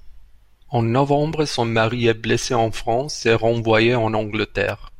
En novembre, son mari est blessé en France et renvoyé en Angleterre.